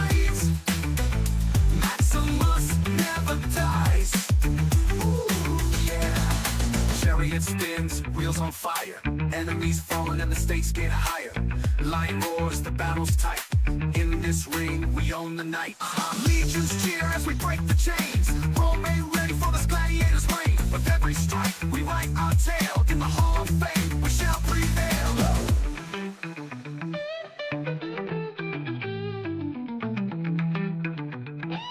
wheels on fire Enemies falling and the stakes get higher Lion roars, the battle's tight In this ring, we own the night uh -huh. Legions cheer as we break the chains Rome ain't ready for this gladiator's reign With every strike, we write our tale In the Hall of Fame, we shall